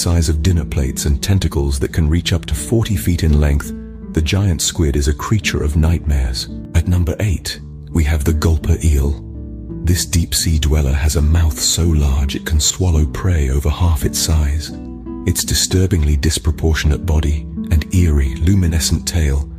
size of dinner plates and tentacles that can reach up to 40 feet in length, the giant squid is a creature of nightmares. At number 8, we have the gulper eel. This deep sea dweller has a mouth so large it can swallow prey over half its size. Its disturbingly disproportionate body and eerie, luminescent tail